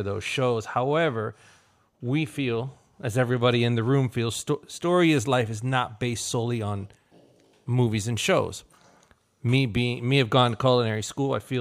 those shows. However, we feel, as everybody in the room feels, sto- Story is Life is not based solely on movies and shows me being me have gone to culinary school, I feel